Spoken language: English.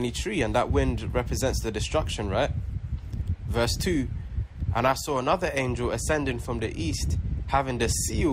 tree. And that wind represents the destruction, right? Verse 2 And I saw another angel ascending from the east, having the seal